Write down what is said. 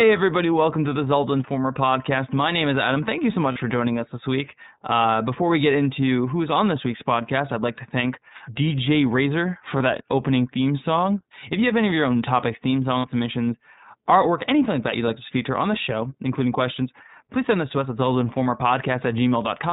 Hey, everybody, welcome to the Zelda Informer podcast. My name is Adam. Thank you so much for joining us this week. Uh, before we get into who's on this week's podcast, I'd like to thank DJ Razor for that opening theme song. If you have any of your own topics, theme song submissions, artwork, anything like that you'd like to feature on the show, including questions, please send this to us at zeldainformerpodcast at gmail.com.